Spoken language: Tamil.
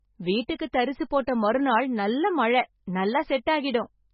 வீட்டுக்கு தரிசு போட்ட மறுநாள் நல்ல மழை, நல்லா செட் ஆகிடும்